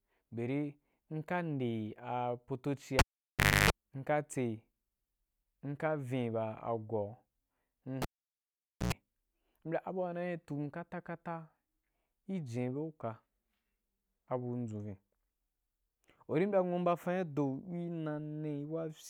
beri m ka nde a potocia m ka tsee m ka vin ba mbya abua nai tum kata kata i jen’i bye uka abu dʒun vinni u ri mbyafan ri do ri na nne wa